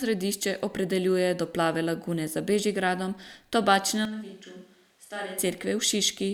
središče opredeljuje do Plave lagune za Bežigradom, Tobačne na Viču, Stare cerkve v Šiški,